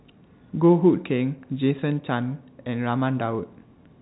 Goh Hood Keng Jason Chan and Raman Daud